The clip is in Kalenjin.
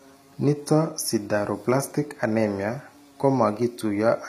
Niiton sideroblastic anemia komakituiyo